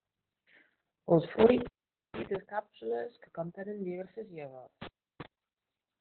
Els petites càpsules que contenen diverses llavors.